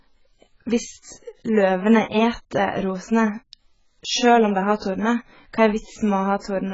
Hvis løvene eter rosene sjøl om de har torner, hva er vitsen med å ha torner